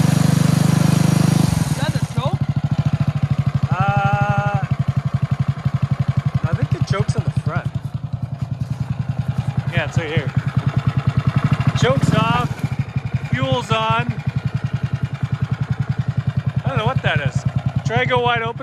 go wide open